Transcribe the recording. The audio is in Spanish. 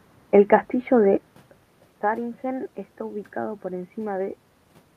El Castillo de Zähringen está ubicado por encima de